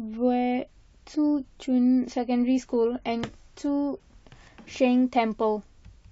Vue Shuqun Secondary School and Chu Sheng Temple